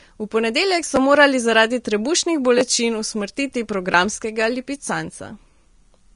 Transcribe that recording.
V ponedeljek so morali zaradi trebušnih bolečin usmrtiti programskega lipicanca.